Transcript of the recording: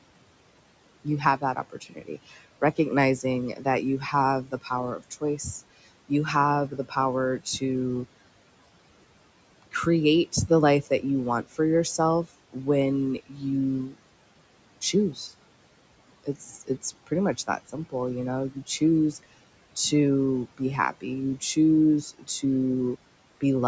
you have that opportunity, recognizing that you have the power of choice, you have the power to create the life that you want for yourself when you choose. It's it's pretty much that simple, you know. You choose to be happy, you choose to be